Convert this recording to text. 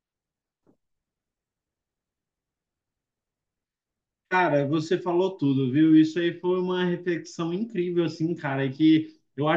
Cara, você falou tudo, viu? Isso aí foi uma reflexão incrível, assim, cara, que eu acho